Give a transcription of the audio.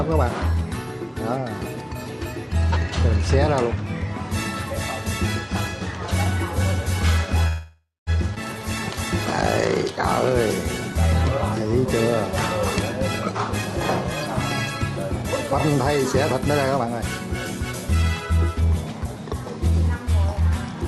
lắm các bạn đó mình xé ra luôn đấy trời ơi thấy chưa bánh thay xẻ thịt nó ra các bạn ơi